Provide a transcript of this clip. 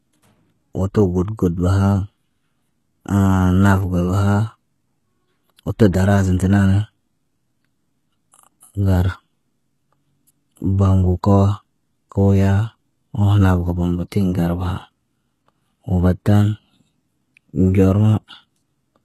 Woo tuk but got baha. naf go bəha wo tət daraazən tə naanən. Ŋgar baŋg kə kow koyaa oho nab gobən gotiɲ ŋgarba. Woo batan, ŋger nə,